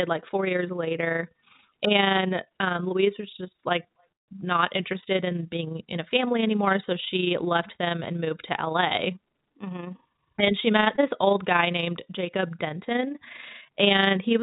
like four years later. And um, Louise was just like not interested in being in a family anymore. So she left them and moved to LA. Mm-hmm. And she met this old guy named Jacob Denton. And he